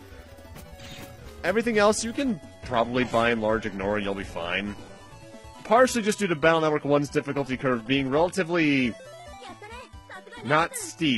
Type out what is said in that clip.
Everything else you can probably by and large ignore and you'll be fine. Partially just due to Battle Network 1's difficulty curve being relatively... Not steep.